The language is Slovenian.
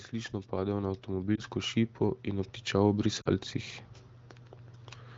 neslišno padel na avtomobilsko šipo in obtičal ob brisalcih.